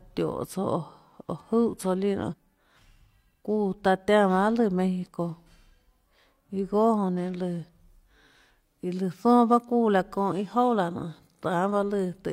tióhå tsouã júhã tsouã líã nonê çuúã taã tiánã bahâ lùã méxico iâ goà jonã nenã lùã iã lùã zona bahâ çuúã laã çónhã iâ jouà laã nonê tanê baâ lùã tøhê